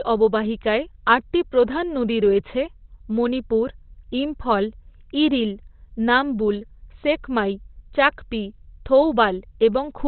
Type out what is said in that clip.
অববাহিকায়, আটটি প্রধান নদী রয়েছে, মণিপুর, ইম্ফল, ইরিল, নাম্বুল, সেকমাই, চাকপি, থৌবাল এবং